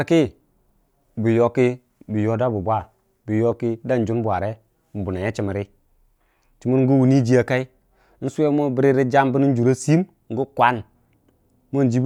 a bwiyangu mənni merə chəmər kə bəyo da bwubbwa dan juun bwere wbunaiya chəmərə chəmər gən wunniji a kai swemo bərə jam nən juurəm a siyən gu kwam mo ju